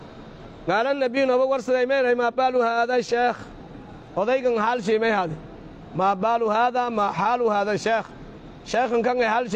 gaalannabiinoba warsadaymaynay maabaalu haada sheekh odaygan haalshiimay hade maabaalu haadaa maa xaalu haada sheekh sheekhankangay